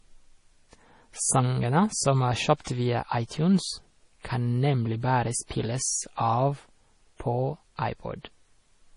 Sangene som er kjøpt via iTunes, kan nemlig bare spilles av på iPod.